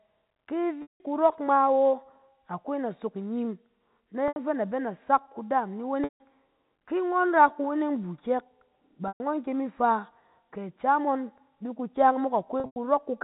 Ki kurɔk ngma wo? Akwe nasok inyim, na yɔng fɛ na bɛ na sak kudaam ni weneng. Ki ngɔn ra kuweneng buu kyɛk, ba ngɔn i kyem ifa, kɛ acam ngɔn bi kukyang, mok akwe kurɔk kukak,